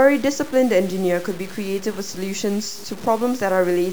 very disciplined engineer could be creative with solutions to problems that are related